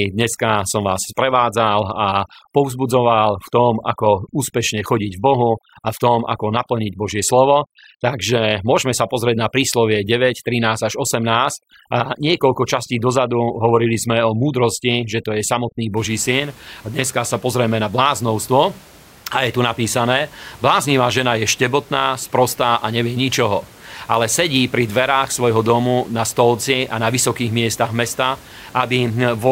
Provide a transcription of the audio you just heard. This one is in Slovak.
dneska som vás sprevádzal a povzbudzoval v tom, ako úspešne chodiť v Bohu a v tom, ako naplniť Božie slovo. Takže môžeme sa pozrieť na príslovie 9, 13 až 18. A niekoľko častí dozadu hovorili sme o múdrosti, že to je samotný Boží syn. A dneska sa pozrieme na bláznovstvo a je tu napísané, bláznivá žena je štebotná, sprostá a nevie ničoho, ale sedí pri dverách svojho domu na stolci a na vysokých miestach mesta, aby hm,